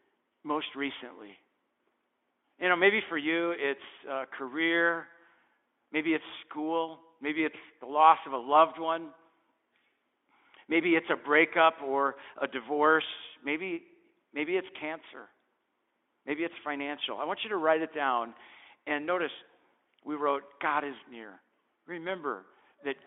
most recently? You know, maybe for you, it's a career, maybe it's school, maybe it's the loss of a loved one, maybe it's a breakup or a divorce, maybe, maybe it's cancer, maybe it's financial. I want you to write it down and notice we wrote, God is near. Remember that